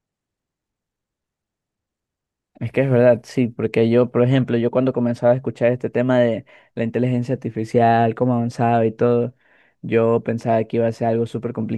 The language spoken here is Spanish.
Es que es verdad, sí, porque yo, por ejemplo, yo cuando comenzaba a escuchar este tema de la inteligencia artificial, cómo avanzaba y todo, yo pensaba que iba a ser algo súper